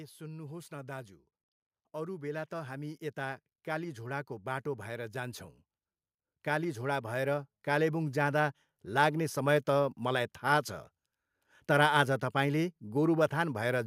सुन्नुहोस् न दाजु, अरू बेला त हामी यता कालिझोडाको बाटो भएर जान्छौँ, कालीझोडा भएर कालेबुङ जाँदा लाग्ने समय त मलाई थाहा छ, तर आज तपाईँले गोरुबथान भएर